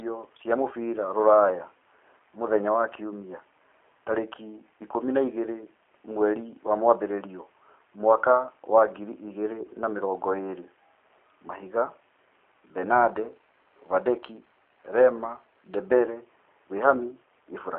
cia mũbira Ruraya Jumapiri mweri ikũmi naigĩrĩ wa mbere mwaka wa ngiri igĩrĩ na namĩrongoĩrĩ: Mahiga, Benade, Vandeki, Rema, Ndembere, Wihami,